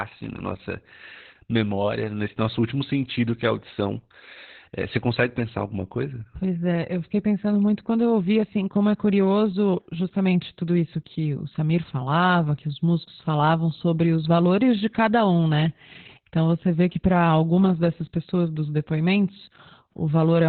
na nossa memória, nesse nosso último sentido que é a audição. É, você consegue pensar alguma coisa? Pois é, eu fiquei pensando muito quando eu ouvi assim como é curioso justamente tudo isso que o Samir falava, que os músicos falavam sobre os valores de cada um, né? Então você vê que para algumas dessas pessoas dos depoimentos, o valor é